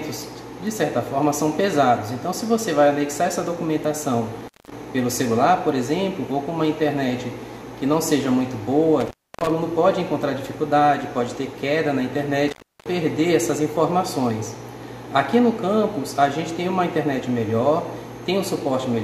de certa forma, são pesados. Então, se você vai anexar essa documentação pelo celular, por exemplo, ou com uma internet que não seja muito boa, aluno pode encontrar dificuldade, pode ter queda na internet, perder essas informações. Aqui no campus, a gente tem uma internet melhor, tem um suporte